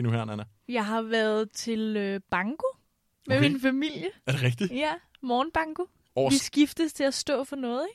nu her, Nana. Jeg har været til øh, banko med okay. min familie. Er det rigtigt? Ja, morgenbanko. Vi skiftes til at stå for noget,